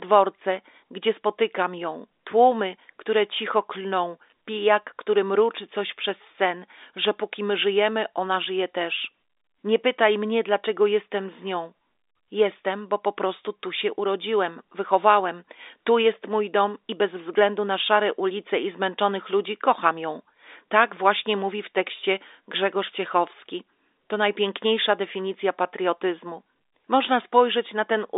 dworce, gdzie spotykam ją, tłumy, które cicho klną, pijak, który mruczy coś przez sen, że póki my żyjemy, ona żyje też. Nie pytaj mnie, dlaczego jestem z nią. Jestem, bo po prostu tu się urodziłem, wychowałem. Tu jest mój dom i bez względu na szare ulice i zmęczonych ludzi kocham ją. Tak właśnie mówi w tekście Grzegorz Ciechowski. To najpiękniejsza definicja patriotyzmu. Można spojrzeć na ten